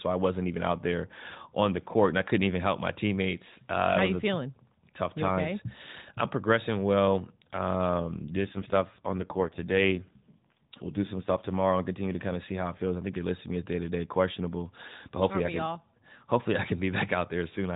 so I wasn't even out there on the court, and I couldn't even help my teammates. Uh, How you feeling? Tough times. Okay? I'm progressing well. Um, did some stuff on the court today. We'll do some stuff tomorrow and continue to kind of see how it feels. I think they listed me as day to day questionable, but hopefully I can. All? hopefully I can be back out there soon. I